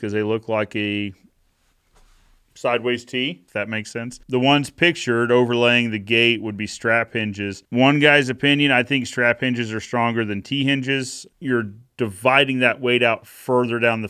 because they look like a sideways T, if that makes sense. The ones pictured overlaying the gate would be strap hinges. One guy's opinion, I think strap hinges are stronger than T hinges. You're dividing that weight out further down the